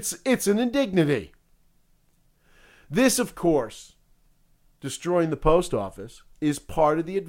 It's, it's an indignity. This, of course, destroying the post office is part of the